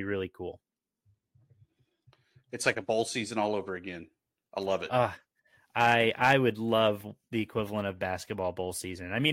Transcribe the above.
really cool. It's like a bowl season all over again. I love it. Uh, I I would love the equivalent of basketball bowl season. I mean,